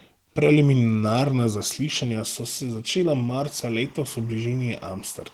Preliminarna zaslišanja so se začela marca letos v bližini Amsterdama.